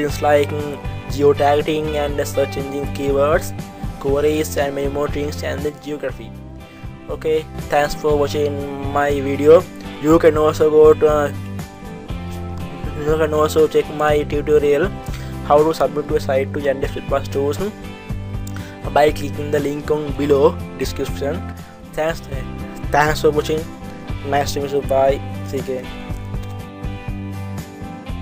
things like um, geotagging and search engine keywords, queries and many more things and the geography. Okay, thanks for watching my video. You can also go to uh, you can also check my tutorial how to submit your site to Yandex Flipkart stores. by clicking the link on below description. Thanks, thanks for watching. Nice to meet you. Bye. Take care.